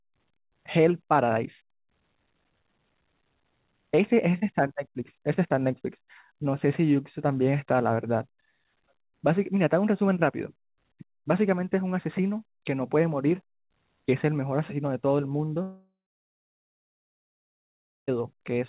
Hell Paradise. Ese, ese está en Netflix. Ese está en Netflix. No sé si Yuxu también está, la verdad. Básic- Mira, te hago un resumen rápido. Básicamente es un asesino que no puede morir, que es el mejor asesino de todo el mundo Edo, que es